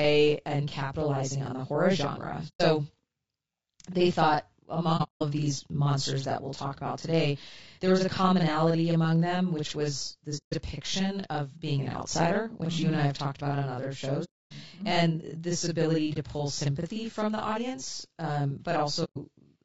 way and capitalizing on the horror genre. So they thought, among all of these monsters that we'll talk about today, there was a commonality among them, which was this depiction of being an outsider, which mm-hmm. you and mm-hmm. I have talked about on other shows, mm-hmm. and this ability to pull sympathy from the audience, um, but also